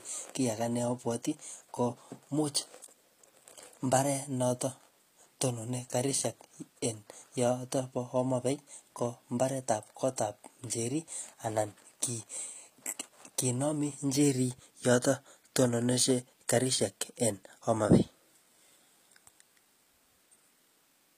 Kiy age ne abwoti ko much mbaret notok tonone karisiek en yotok bo Homabay ko mbaret ap kot ap njeri anan ki-kinomi Njeri yotok tononishe karisiek en Homabay